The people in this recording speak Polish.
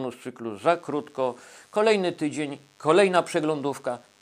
z cyklu Za krótko. Kolejny tydzień, kolejna przeglądówka,